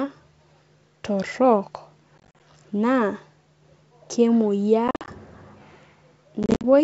torok naa kemoia nepuoi